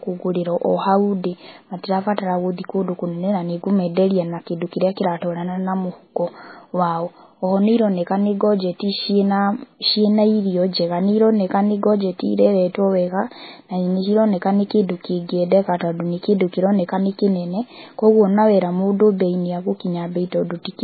kũngũrĩra o hau ndĩ matirabatara gũthiĩ kũndũ kũnene na nĩngũmenderia kĩndũ kĩrĩa kĩratwarana na mũhuko wao. Oho nĩ ironeka nĩ ngojeti ciĩna irio njega nĩ ironeka nĩ ngojeti ireretwo wega na cironeka nĩ kĩndũ kĩngĩendeka tondũ nĩ kĩndũ kĩroneka nĩkĩnene koguo ona wera mũndũ mbei nĩ egũkinya mbei tondũ ti